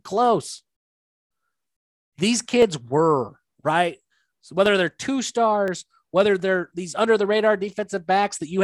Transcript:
close. These kids were, right? So whether they're two stars whether they're these under the radar defensive backs that you